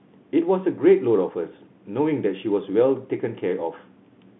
it was a great load off us knowing that she was well taken care of